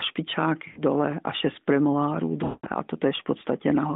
špičáky dole a šest premolárů dole a to tež v podstatě nahoře,